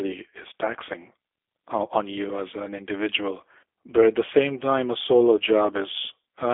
really is taxing uh, on you as an individual. But at the same time, a solo job is, uh,